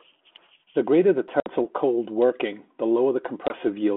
The greater the tensile cold working, the lower the compressive yield